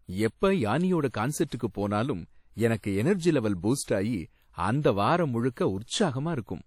எப்ப யானியோட கன்செர்டுக்கு போனாலும் எனக்கு எனர்ஜி லெவல் பூஸ்டாயி அந்த வாரம் முழுக்க உற்சாகமா இருக்கும்.